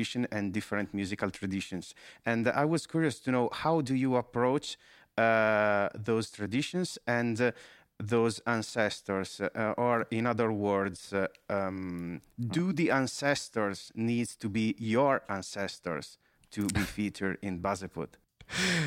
tradition and different musical traditions. And I was curious to know how do you approach uh, those traditions and uh, those ancestors, uh, or in other words, uh, um, do the ancestors needs to be your ancestors to be featured in Baséput?